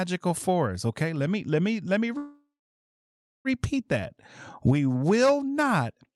magical forest. Okay. Let me, let me, let me repeat that. We will not